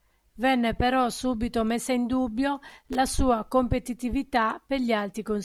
Venne però subito messa in dubbio la sua competitività per gli alti